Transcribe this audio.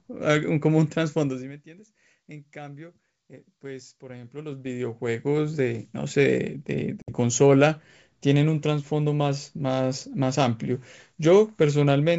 algo- como un trasfondo, ¿sí me entiendes? En cambio eh, pues, por ejemplo, los videojuegos de, no sé, de, de consola tienen un trasfondo más, más, más amplio. Yo personalmente